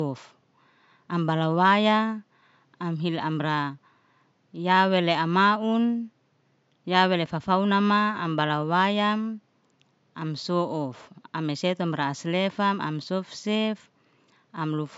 sof, am bala waya am hil amra ya wele amaun, ya wele fafau nama am bala wayam, am so'uf am sete amra haslefa, am sosef am